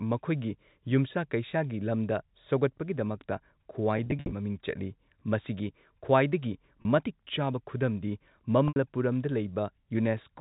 ꯃꯈꯣꯏꯒꯤ ꯌꯨꯝꯁꯥ ꯀꯩꯁꯥꯒꯤ ꯂꯝꯗ ꯁꯧꯒꯠꯄꯒꯤꯗꯃꯛꯇ ꯈ꯭ꯋꯥꯏꯗꯒꯤ ꯃꯃꯤꯡ ꯆꯠꯂꯤ, ꯃꯁꯤꯒꯤ ꯈ꯭ꯋꯥꯏꯗꯒꯤ ꯃꯇꯤꯛ ꯆꯥꯕ ꯈꯨꯗꯝꯗꯤ ꯃꯃꯜꯂꯥꯄꯨꯔꯝꯗ ꯂꯩꯕ ꯌꯨꯅꯦꯁꯀꯣꯒꯤ